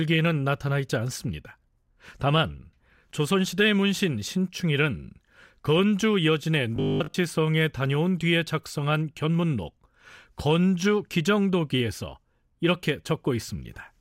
일기에는 나타나 있지 않습니다. 다만 조선시대의 문신 신충일은 건주 여진의 누라치 성에 다녀온 뒤에 작성한 견문록 건주 기정도기에서 이렇게 적고 있습니다.